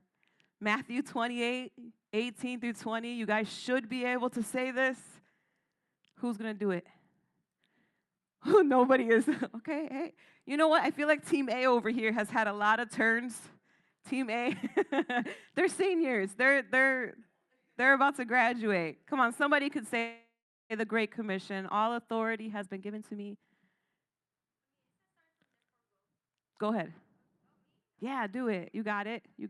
Matthew 28. 18 through 20. You guys should be able to say this. Who's going to do it? Nobody is. okay, hey. You know what? I feel like Team A over here has had a lot of turns. Team A, they're seniors. They're they're they're about to graduate. Come on, somebody could say the Great Commission. All authority has been given to me. Go ahead. Yeah, do it. You got it. You